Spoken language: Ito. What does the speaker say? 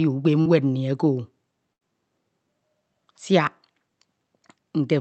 ukpep nwed nni eke o. Siak nte